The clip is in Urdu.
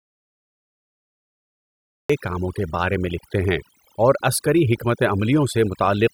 کے کاموں کے بارے میں لکھتے ہیں اور عسکری حکمت عملیوں سے متعلق